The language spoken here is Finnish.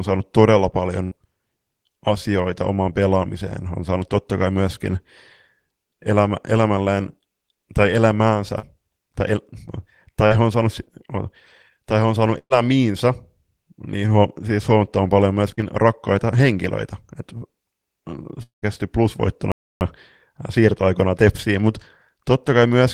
saanut todella paljon asioita omaan pelaamiseen. He on saanut totta kai myöskin elämä, elämälleen tai elämäänsä, tai, el, tai, he on saanut, tai he on saanut elämiinsä, niin huom, siis huomattavan paljon myöskin rakkaita henkilöitä. Et selkeästi plusvoittona siirtoaikana tepsiin, mutta totta kai myöskin